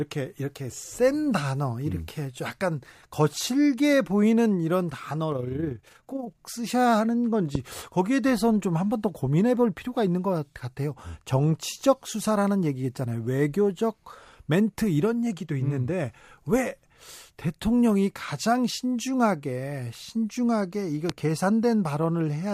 이렇게 이렇게 센 단어 이렇게 음. 약간 거칠게 보이는 이런 단어를 음. 꼭 쓰셔야 하는 건지 거기에 대해서는 좀한번 더 고민해볼 필요가 있는 것 같아요. 음. 정치적 수사라는 얘기했잖아요. 외교적 멘트 이런 얘기도 있는데 음. 왜 대통령이 가장 신중하게 신중하게 이거 계산된 발언을 해야